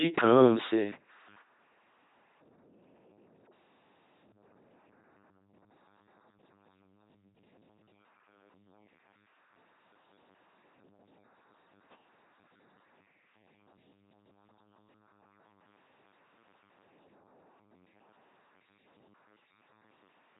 de câncer.